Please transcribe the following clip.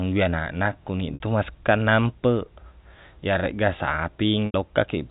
i anakna okkoni tu maseggang nampeq iyareqga saping lokkaki